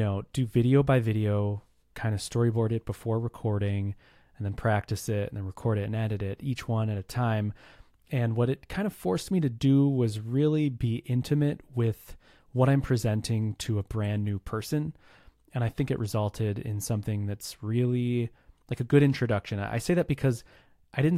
know, do video by video, kind of storyboard it before recording, and then practice it, and then record it and edit it, each one at a time. And what it kind of forced me to do was really be intimate with what I'm presenting to a brand new person. And I think it resulted in something that's really like a good introduction. I say that because I didn't